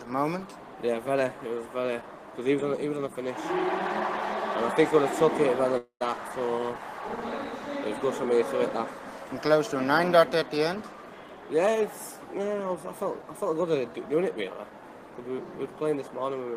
moment. Yeah, very. It was very because he was he was on the finish, and I think I would have took it if I'd have that. So it was good for me to hit that. And close to nine dot at the end. Yeah, it's yeah. I, was, I felt I felt good at doing it really. Cause we, we were playing this morning with